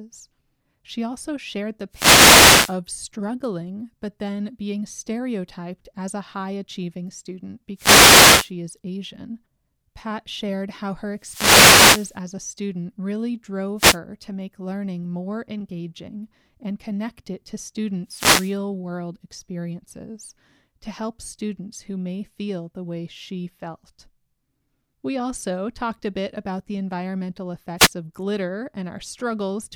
She also shared the pain of struggling, but then being stereotyped as a high achieving student because she is Asian. Pat shared how her experiences as a student really drove her to make learning more engaging and connect it to students' real world experiences to help students who may feel the way she felt. We also talked a bit about the environmental effects of glitter and our struggles